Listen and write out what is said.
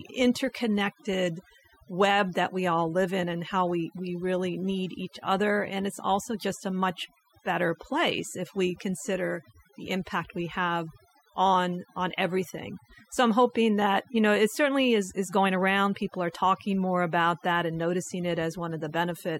interconnected web that we all live in and how we we really need each other and it's also just a much better place if we consider the impact we have on on everything. So I'm hoping that you know it certainly is is going around. People are talking more about that and noticing it as one of the benefits